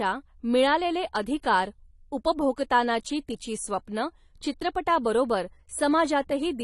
मिळालेले अधिकार उपभोगतानाची तिची स्वप्न चित्रपटाबरोबर समाजातही